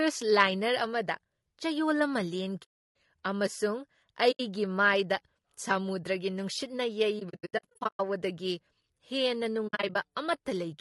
ꯀ꯭ꯔꯨꯖ liner ꯑꯃꯗ ꯆꯌꯣꯜ ꯑꯃ ꯂꯦꯟꯈꯤ, ꯑꯃꯁꯨꯡ ꯑꯩꯒꯤ ꯃꯥꯏꯗ ꯁꯃꯨꯗ꯭ꯔꯒꯤ ꯅꯨꯡꯁꯤꯠꯅ ꯌꯩꯕꯗꯨꯗ ꯐꯥꯎꯕꯗꯒꯤ ꯍꯦꯟꯅ ꯅꯨꯡꯉꯥꯏꯕ ꯑꯃꯠꯇ ꯂꯩꯈꯤꯗꯦ꯫